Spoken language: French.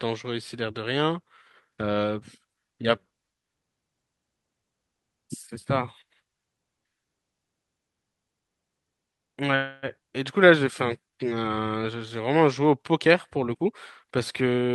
dangereux ici, l'air de rien. Euh, y a... C'est ça. Ouais. Et du coup, là, j'ai fait un, un- j'ai j'ai vraiment joué au poker pour le coup parce que